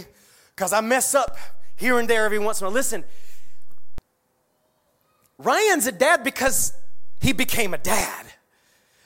because I mess up here and there every once in a while. Listen, Ryan's a dad because he became a dad,